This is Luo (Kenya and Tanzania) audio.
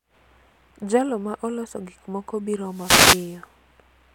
Jalo ma oloso gik moko biro mapiyo.